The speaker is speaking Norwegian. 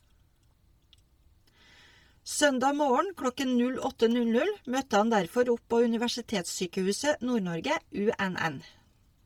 Søndag morgen klokken 08:00 møtte han derfor opp på Universitetssykehuset Nord-Norge (UNN).